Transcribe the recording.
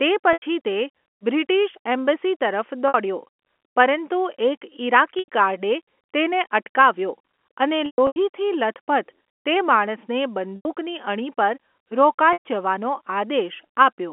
તે પછી તે બ્રિટિશ એમ્બસી તરફ દોડ્યો, પરંતુ એક ઇરાકી ગાર્ડે તેને અટકાવ્યો અને લોહીથી લથપથ તે માણસને બંદૂકની અણી પર રોકાઈ જવાનો આદેશ આપ્યો.